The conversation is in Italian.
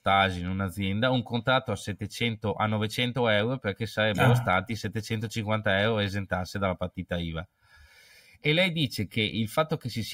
stage in un'azienda, un contratto a, 700, a 900 euro perché sarebbero ah. stati 750 euro esentasse dalla partita IVA e lei dice che il fatto che si sia